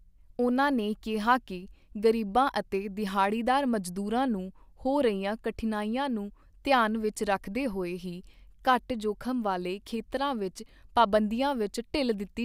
ਉਨ੍ਹਾਂ ਨੇ ਕਿਹਾ ਕਿ ਗ਼ਰੀਬਾਂ ਅਤੇ ਦਿਹਾੜੀਦਾਰ ਮਜ਼ਦੂਰਾਂ ਨੂੰ ਹੋ ਰਹੀਆਂ ਕਠਿਨਾਈਆਂ ਨੂੰ ਧਿਆਨ ਵਿੱਚ ਰੱਖਦੇ ਹੋਏ ਹੀ ਘੱਟ ਜੋਖ਼ਮ ਵਾਲੇ ਖੇਤਰਾਂ ਵਿੱਚ ਪਾਬੰਦੀਆਂ ਵਿੱਚ ਢਿੱਲ ਦਿੱਤੀ